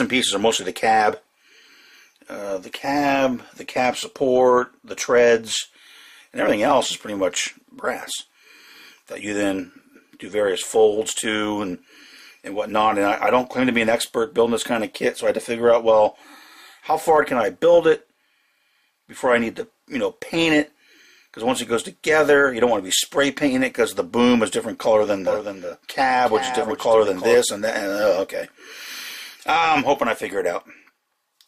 pieces are mostly the cab. Uh, the cab, the cab support, the treads, and everything else is pretty much brass that you then do various folds to and and whatnot. And I, I, don't claim to be an expert building this kind of kit, so I had to figure out well, how far can I build it before I need to you know paint it? Because once it goes together, you don't want to be spray painting it because the boom is different color than the cab, which is different color than this and that. And, uh, okay, I'm hoping I figure it out.